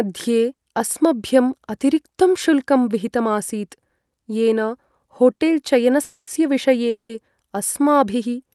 अस्मभ्यम् अतिरिक्तं शुल्कं विहितम् आसीत्, येन होटेल्चयनस्य विषये अस्माभिः